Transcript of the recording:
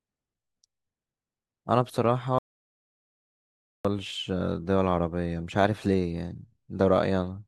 انا بصراحة بفضلش دول عربية مش عارف ليه يعني ده رأيي انا